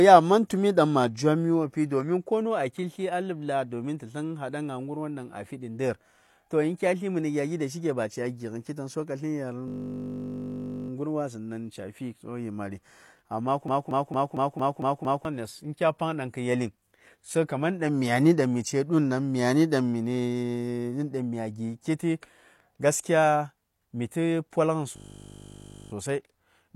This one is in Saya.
wuya a man tumi ɗaŋ ma jwa:m wopi nu domin konu a kir sli a ləb kə la: domin tə səŋ hada ŋa ngənwon ɗaŋ a fi di ndə:r to kya th məni gya gi da shike ca gingən kitən ka səŋ yel ngərwasəŋ dan ca fi yi mari amma kuma ngənes kya paŋ ɗaŋ kə yeli so kaman ɗaŋ mya:ni ce du:n ɗaŋ mya gingən kitn gaskiya mi polngəni sosai